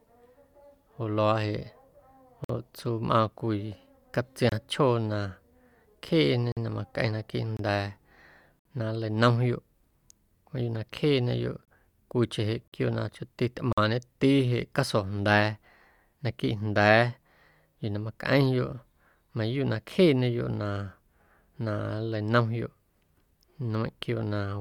jo luaaꞌ jeꞌ joꞌ tsuu mꞌaaⁿ cwii catsiaⁿchjoo na cjeeñe na macꞌeⁿ naquiiꞌ jnda̱a̱ na nleinomyoꞌ mayuuꞌ na cjeeñeyoꞌ, cwiicheⁿ jeꞌ quioo na cjooti tꞌmaaⁿñeti jeꞌ casojnda̱a̱ naquiiꞌ jnda̱a̱ yuu na macꞌeⁿyoꞌ mayuuꞌ na cjeeñeyoꞌ na na nleinomyoꞌ nueⁿꞌ quiooꞌ na